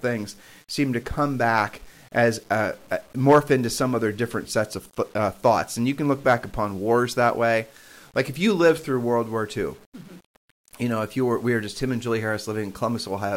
things, seem to come back as uh, uh, morph into some other different sets of th- uh, thoughts. And you can look back upon wars that way. Like if you lived through World War II, mm-hmm you know, if you were, we were just Tim and Julie Harris living in Columbus, Ohio